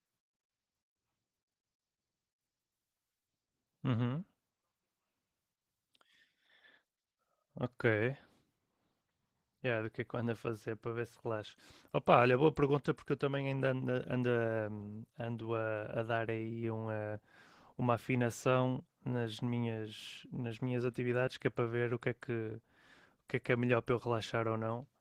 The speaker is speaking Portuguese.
uhum, ok. Yeah, do que é que eu ando a fazer para ver se relaxo? Opa, olha, boa pergunta porque eu também ainda ando, ando, a, ando a, a dar aí uma, uma afinação nas minhas, nas minhas atividades que é para ver o que é que, o que é que é melhor para eu relaxar ou não.